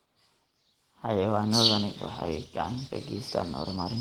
Xayawaanadani waxay gacan ka geystaan ??horumarinta